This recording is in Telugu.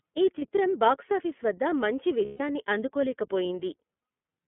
ఈ చిత్రం బాక్సాఫీస్ వద్ద మంచి విజయాన్ని అందుకోలేకపోయింది.